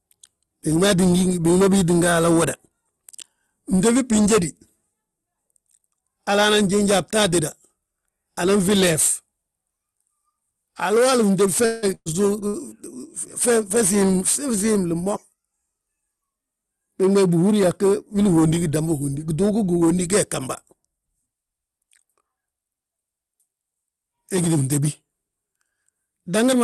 bigi ma ngi bigi ma biitin gí hala uwoda. fntébi binjédi, hala nan jiinji a bta atéda, anan fi leef, halooli fntéb fembe fe siim fi siimli mo. Bembe bihúra go wili hondi gí ndamba uhondi, gituugi gihondi gee gi gamba. We gí fntébi, dagir ma